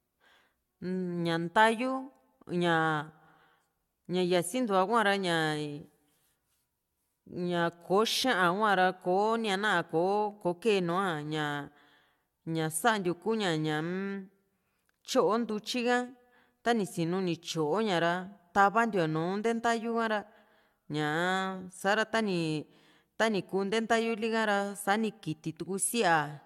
ñaa ntayu ñaa ña yasintua hua´ra ña ñaa koo xa´an huara ko niana ko ko kee nuaa ña ña santiu ku ña ña-m tyo ntutyi ka tani sinu ni tyo ña ra tavantiu ña nùù ntentayu ka´ra ñaa sa´ra tani tani kuu nte ntayuli ka ra sa´ra ta ni kiti tu sia